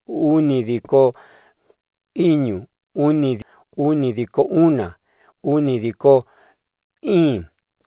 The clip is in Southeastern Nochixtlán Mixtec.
unidiko iño, unidiko unidiko ona, unidiko íín,